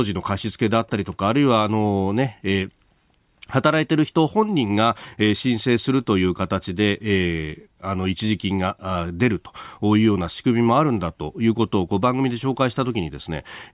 時の貸し付けであったりとか、あるいはあのね、えー働いてる人本人が、えー、申請するという形で、えーあの一時金が出るというような仕組みもあるんだということをこう番組で紹介したときにですね、